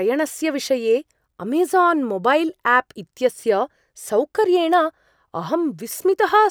क्रयणस्य विषये Amazon mobile app इत्यस्य सौकर्येण अहं विस्मितः